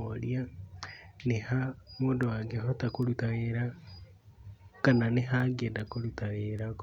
ngamoria nĩ ha mũndũ angĩhota kũruta wĩra kana nĩ ha angĩenda kũruta wĩra